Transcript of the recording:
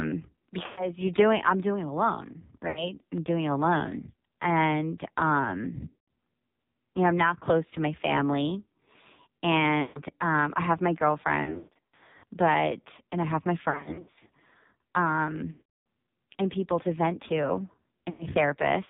because you're doing, I'm doing it alone I'm doing it alone. And, um, you know, I'm not close to my family. And um, I have my girlfriends, but, and I have my friends um, and people to vent to and therapist.